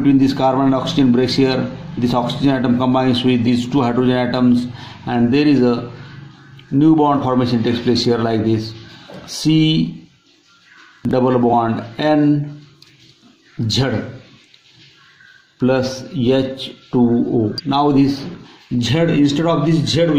between this carbon and oxygen breaks here this oxygen atom combines with this two hydrogen atoms and there is a new bond formation takes place here like this C double bond N Z plus H two O now this Z instead of this Z we